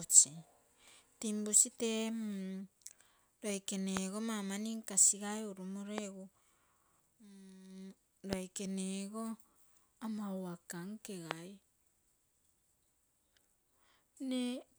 tinbusi tee loikene ogo mau mani nkasigai urumoro egu loikene ogo ama waka nkegai. mne